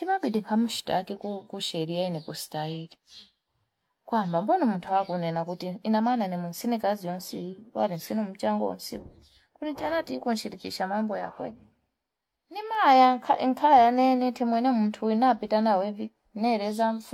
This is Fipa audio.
chimabidi kumstaki ku sheria nikustahili, kwamba motakunena kuti inamana nimuinsine kazi yonsi wala sina muchango wansiu kunitaraki kunishirikisha mambo yakweni, nimaya nene ti mwene mtu napita na wevi neleza